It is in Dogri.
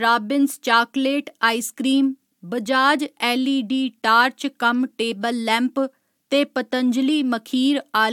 Robbins chocolate ice cream, Bajaj LED torch cum table lamp ते पतंजलि मखीर